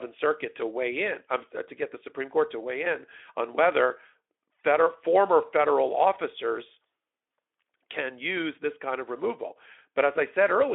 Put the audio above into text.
Circuit to weigh in, um, uh, to get the Supreme Court to weigh in on whether federal, former federal officers can use this kind of removal. But as I said